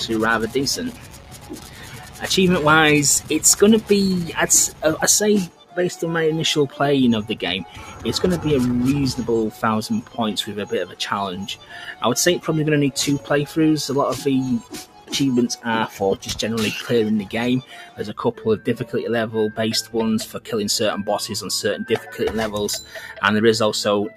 actually rather decent. Achievement wise, it's going to be, I'd, uh, I say based on my initial playing of the game, it's going to be a reasonable 1000 points with a bit of a challenge. I would say it's probably going to need two playthroughs, a lot of the achievements are for just generally clearing the game. There's a couple of difficulty level based ones for killing certain bosses on certain difficulty levels, and there is also